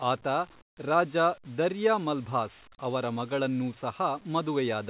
ಆತ ರಾಜ ದರ್ಯಾ ಮಲ್ಭಾಸ್ ಅವರ ಮಗಳನ್ನೂ ಸಹ ಮದುವೆಯಾದನು.